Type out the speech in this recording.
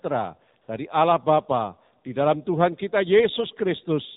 dari Allah Bapa di dalam Tuhan kita Yesus Kristus